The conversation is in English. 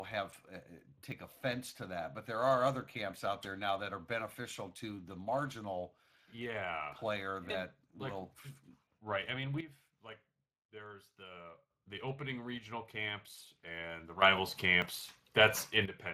have uh, take offense to that but there are other camps out there now that are beneficial to the marginal yeah player that and, like, will right i mean we've like there's the the opening regional camps and the rivals camps that's independent